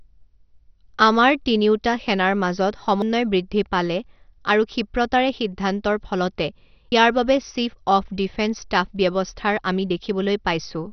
আমাৰ তিনিওটা সেনাৰ মাজত সমন্বয় বৃদ্ধি পালে আৰু ক্ষিপ্ৰতাৰে সিদ্ধান্তৰ ফলতে ইয়াৰ বাবে চীফ অৱ ডিফেন্স ষ্টাফ ব্যৱস্থাৰ আমি দেখিবলৈ পাইছো।